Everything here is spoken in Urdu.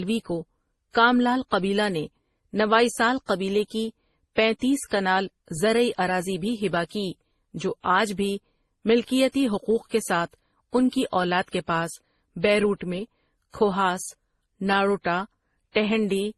علوی کو کاملال قبیلہ نے نوائیسال قبیلے کی پینتیس کنال زرعی اراضی بھی ہبہ کی جو آج بھی ملکیتی حقوق کے ساتھ ان کی اولاد کے پاس بیروٹ میں کھوہاس، ناڑوٹہ، ٹہنڈی،